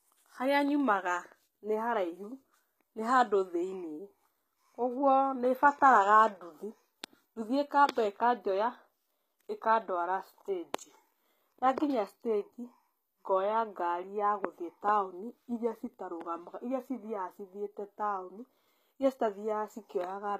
Harĩa nyumaga nĩ haraihu, nĩ handũ thĩiniĩ. Ũguo nĩ bataraga nduthi, nduthi ĩkamba ĩkanjoya, ĩkandwara citĩnji. Yanginyia citĩnji, ngoya ngari ya gũthiĩ taũni irĩa citarũgamaga, irĩa cithiaga cithiĩte taũni. Irĩa citathiaga cikĩoyaga